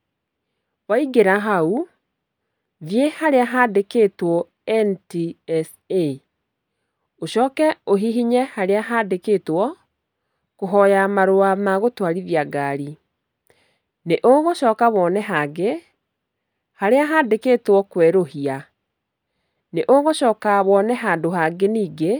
Waingĩra hau, thiĩ harĩa handĩkĩtwo NTSA, ũcoke ũhihinye harĩa handĩkĩtwo kũhoya marũa magũtwarithia ngaari, nĩ ũgũcoka wone hangĩ, harĩa handĩkĩtwo kwerũhia, nĩ ũgũcoka wone handũ hangĩ ningĩ,